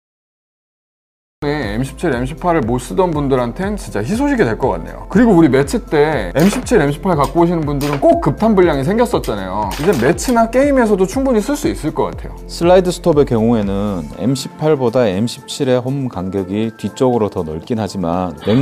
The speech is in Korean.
때문에 M17, M18을 못 쓰던 분들한텐 진짜 희소식이 될 것 같네요. 그리고 우리 매치 때 M17, M18 갖고 오시는 분들은 꼭 급탄 분량이 생겼었잖아요. 이제 매치나 게임에서도 충분히 쓸 수 있을 것 같아요. 슬라이드 스톱의 경우에는 M18보다 M17의 홈 간격이 뒤쪽으로 더 넓긴 하지만